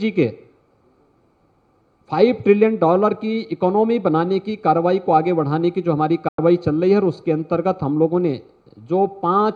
जी के 5 trillion dollar की economy बनाने की कार्रवाई को आगे बढ़ाने की जो हमारी कार्रवाई चल रही है और उसके अंतर्गत हम लोगों ने जो पांच